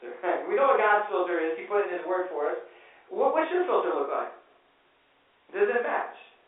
we know what God's filter is, He put it in His word for us. What, what's your filter look like? Does it match?